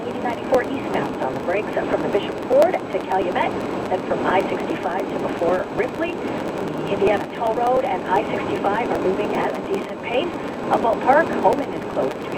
8094 east from the Bishop Ford to Calumet, then from I-65 to before Ripley. The Indiana Toll Road and I-65 are moving at a decent pace. Humboldt Park, Homan is closed between